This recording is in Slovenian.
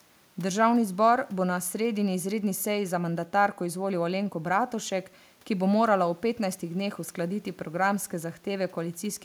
Državni zbor bo na sredini izredni seji za mandatarko izvolil Alenko Bratušek, ki bo morala v petnajstih dneh uskladiti programske zahteve koalicijskih